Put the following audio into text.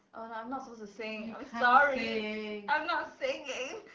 oh no I not supposed to sing I'm sorry I'm not singing